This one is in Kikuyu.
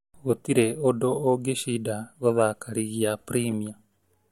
"Gũtire ũndũ ũgeshida gũthaka rigi ya premier.